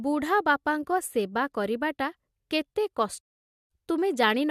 ବୁଢ଼ାବାପାଙ୍କ ସେବା କରିବାଟା କେତେ କଷ୍ଟ ତୁମେ ଜାଣିନ